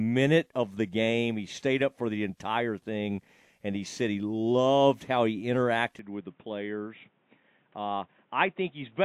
minute of the game. He stayed up for the entire thing, and he said he loved how he interacted with the players. Uh, I think he's